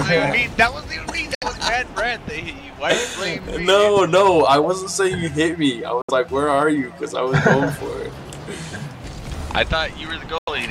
even me. That wasn't even me. That was Bad Brad that hit you. Why are you blaming me? No, no, I wasn't saying you hit me. I was like, where are you? Because I was going for it. I thought you were the goalie,